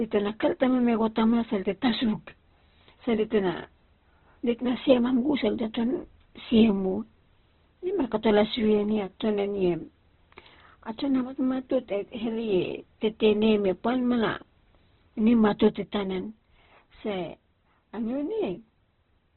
lia tena kalata mamegowa tamana. saliate tasuk. sa lia tena se mamgo. salute tuan semo. gemar katolaswiyeni. a tson eni a tson a matmatot. e hereye tetene me pan mena ni matot i tanen. se a nonei